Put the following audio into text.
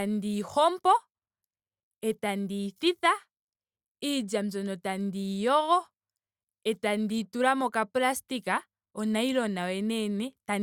etandi yi hompo. etandi yi thitha. iilya mbyono etandi hyi yogo. etandi yi tula moka plastic. o nayoilona yoyene yene